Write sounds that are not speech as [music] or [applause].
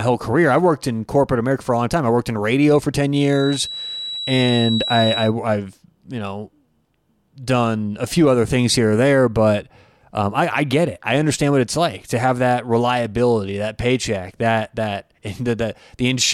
whole career. I worked in corporate America for a long time. I worked in radio for ten years, and I, I have you know done a few other things here or there, but um, I, I get it. I understand what it's like to have that reliability, that paycheck, that that [laughs] the, the the